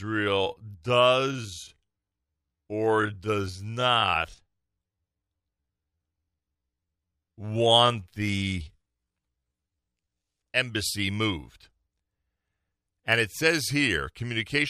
Israel does or does not want the embassy moved. And it says here communication by the Prime Minister's